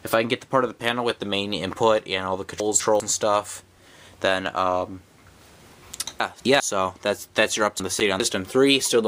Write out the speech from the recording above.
if I can get the part of the panel with the main input and all the controls and stuff, then um, yeah, so that's that's your update on the System 3. Still